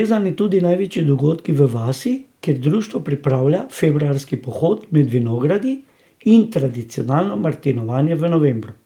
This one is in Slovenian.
povezani tudi največji dogodki v vasi, kjer društvo pripravlja februarski pohod med vinogradi in tradicionalno martinovanje v novembru.